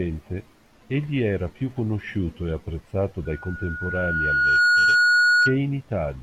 egli era più conosciuto e apprezzato dai contemporanei all'estero che in Italia.